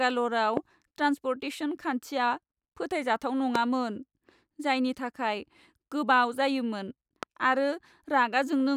बांगालरआव transportation खान्थिया फोथायजाथाव नङामोन, जायनि थाखाय गोबाव जायोमोन आरो रागा जोंनो